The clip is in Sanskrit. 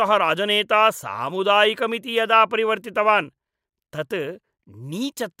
सः राजनेता सामुदायिकमिति यदा परिवर्तितवान् तत् नीचत्वमिति